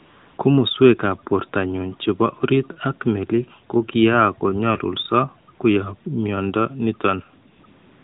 " Komasweekab bortonyun chebo oriit ak meliik kokiyako nyalulso koyaab myando niton.